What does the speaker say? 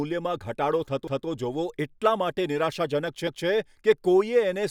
મૂલ્યમાં ઘટાડો થતો જોવો એટલા માટે નિરાશાજનક છે કે કોઈએ